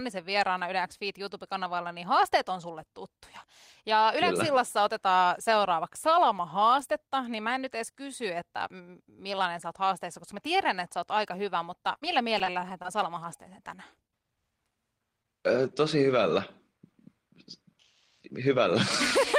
Mannisen vieraana Yle Feet YouTube-kanavalla, niin haasteet on sulle tuttuja. Ja Yle Sillassa otetaan seuraavaksi salama haastetta, niin mä en nyt edes kysy, että millainen sä oot haasteessa, koska mä tiedän, että sä oot aika hyvä, mutta millä mielellä lähdetään salama haasteeseen tänään? tosi hyvällä. Hyvällä.